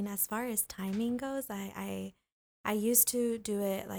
as far as timing goes, I I I used to do it like